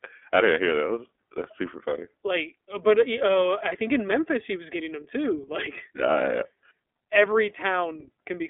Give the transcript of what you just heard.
I didn't hear those. That's super funny. Like, but uh, I think in Memphis he was getting them too. Like, yeah. every town can